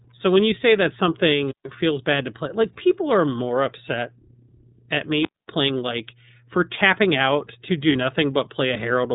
So when you say that something feels bad to play, like people are more upset at me playing like for tapping out to do nothing but play a Herald